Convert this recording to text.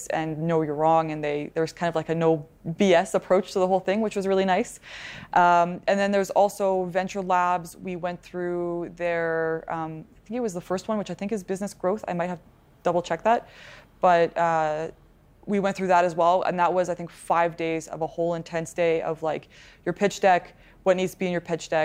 and know you're wrong. And they there's kind of like a no BS approach to the whole thing, which was really nice. Um, and then there's also Venture Labs. We went through their, um, I think it was the first one, which I think is business growth. I might have double checked that. But uh, we went through that as well. And that was, I think, five days of a whole intense day of like your pitch deck, what needs to be in your pitch deck,